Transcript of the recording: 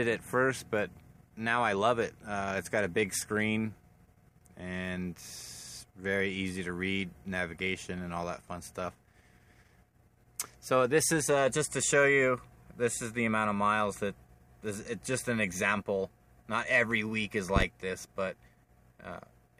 it at first, but now I love it. Uh, it's got a big screen and very easy to read, navigation, and all that fun stuff. So this is uh, just to show you. This is the amount of miles that. This, it's just an example. Not every week is like this, but uh,